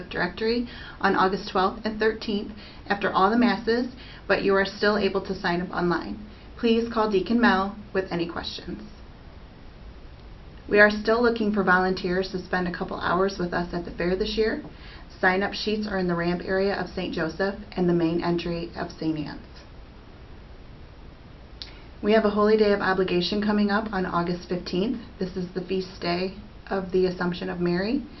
directory on August 12th and 13th after all the masses, but you are still able to sign up online. Please call Deacon Mel with any questions. We are still looking for volunteers to spend a couple hours with us at the fair this year. Sign up sheets are in the ramp area of St. Joseph and the main entry of St. Ann's. We have a holy day of obligation coming up on August 15th. This is the feast day of the Assumption of Mary.